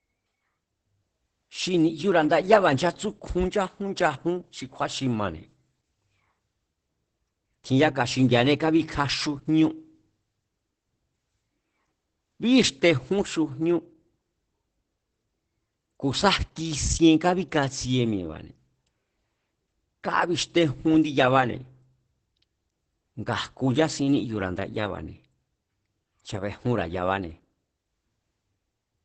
Xi ni̱yura̱ ndayába̱ nchatsúkjun nchájún nchajún xi kjúán xi mane̱, tjin yáka xingi̱a̱ane kabíkja xújñú, bíxtejún xujñú, ku̱ sá jki sien kábíkatsie mi̱e̱ba̱ne̱, kábixtejún indí yabáne̱, nga jku nchasín níyura̱ ndayába̱ne̱ nchabejúnra̱ yabane̱